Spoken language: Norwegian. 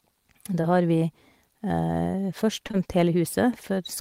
Da har vi først tømt hele huset for